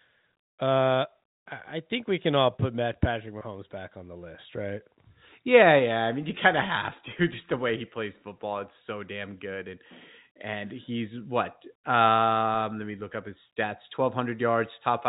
Uh, I think we can all put Matt Patrick Mahomes back on the list, right? Yeah, yeah. I mean, you kind of have to. Just the way he plays football, it's so damn good, and and he's what? Um, let me look up his stats: twelve hundred yards, top